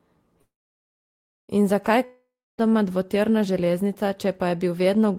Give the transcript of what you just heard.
In zakaj dvotirna železnica, če pa je bil vedno